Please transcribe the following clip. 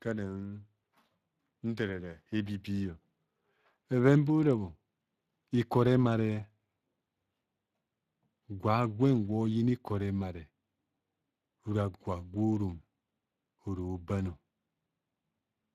kana ntarara ebibi. bheven be ora bho ikor remare gwa a'gwen gwo yina ikor remare ora gwa gwo rom oro bano